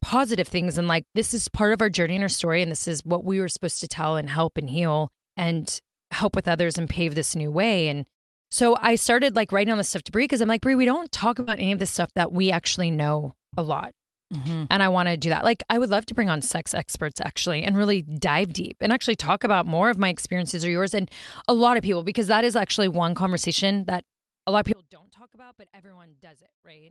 positive things and like this is part of our journey and our story and this is what we were supposed to tell and help and heal and help with others and pave this new way and so I started like writing on this stuff to Brie because I'm like Brie we don't talk about any of this stuff that we actually know a lot mm-hmm. and I want to do that like I would love to bring on sex experts actually and really dive deep and actually talk about more of my experiences or yours and a lot of people because that is actually one conversation that a lot of people